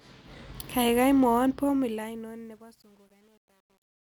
Kaigai mwawon pomula ainon ne po sungukanetap